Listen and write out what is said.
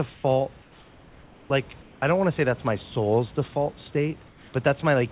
default. Like I don't want to say that's my soul's default state, but that's my like